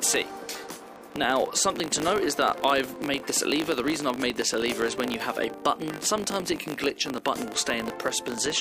see. Now, something to note is that I've made this a lever. The reason I've made this a lever is when you have a button, sometimes it can glitch and the button will stay in the press position